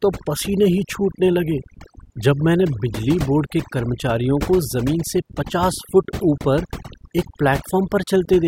तो पसीने ही छूटने लगे जब मैंने बिजली बोर्ड के कर्मचारियों को ज़मीन से पचास फुट ऊपर एक प्लेटफ़ॉर्म पर चलते